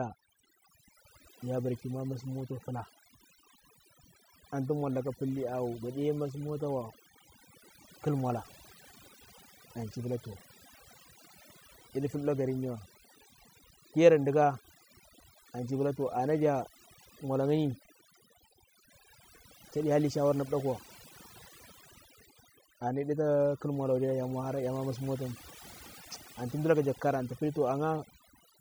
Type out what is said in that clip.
diya yabara ki mwa masi motan fila anti mwalalaka pilli awo, gaɗe massu mota wa khil mwala anti pla to yaɗi fulbla garinniwa. Ti yar ndika, anti pla ana diya mwalagni tadi halli shawara na mbdakhiwa ana yaɗe ta khil mwala wa diya ya mwa massi mwat ni anti mdalaka jak kikhara anta pla, anga